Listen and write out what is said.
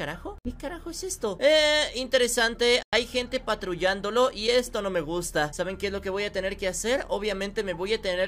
carajo? ¿Qué carajo es esto? Eh, interesante, hay gente patrullándolo y esto no me gusta ¿Saben qué es lo que voy a tener que hacer? Obviamente me voy a tener